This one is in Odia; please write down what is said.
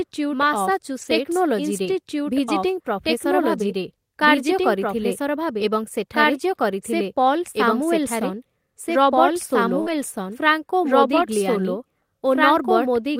ମାସାଚୁସେଟ୍ସ ଇନଷ୍ଟିଚ୍ୟୁଟ ଅଫ୍ ଟେକ୍ନୋଲୋଜିରେ ଭିଜିଟିଂ ପ୍ରଫେସର ଭାବେ କାର୍ଯ୍ୟ କରିଥିଲେ ଏବଂ ସେଠାରେ ସେ Paul Samuelson, Robert Solow, Franco Modigliani ଓ ନର୍ବର୍ଟ